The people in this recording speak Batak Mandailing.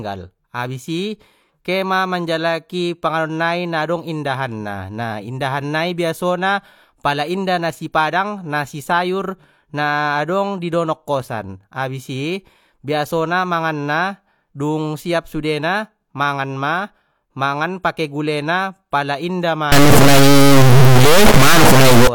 abis i kema manjalaki panganon nai na dong indahanna na indahannai biasona pala inda nasi padang nasi sayur na adong idonok kosan habis i biasona manganna dung siap sude na mangan ma mangan pake gulena pala inda manuk na igule manuk na